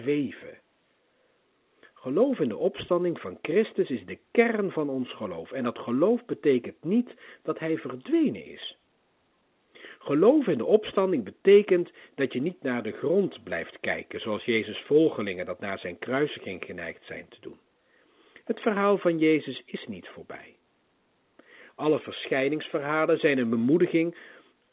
zweven. Geloof in de opstanding van Christus is de kern van ons geloof. En dat geloof betekent niet dat hij verdwenen is. Geloof in de opstanding betekent dat je niet naar de grond blijft kijken, zoals Jezus' volgelingen dat na zijn kruisiging geneigd zijn te doen. Het verhaal van Jezus is niet voorbij. Alle verschijningsverhalen zijn een bemoediging